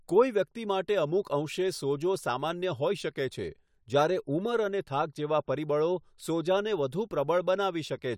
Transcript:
કોઈ વ્યક્તિ માટે અમુક અંશે સોજો સામાન્ય હોઈ શકે છે, જયારે ઉંમર અને થાક જેવા પરિબળો સોજાને વધુ પ્રબળ બનાવી શકે